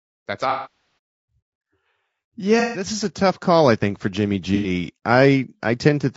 that's obvious. Yeah, is a tough call, I think, for Jimmy G. I I tend to